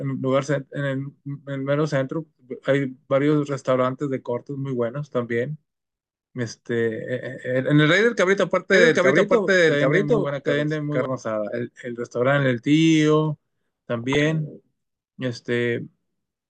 el lugar, cen- en el, en el mero centro, hay varios restaurantes de cortes muy buenos también. Este, eh, eh, en el Rey del Cabrito, aparte del Cabrito, te venden muy buena carne, carne asada. El, el restaurante El Tío, también. Este,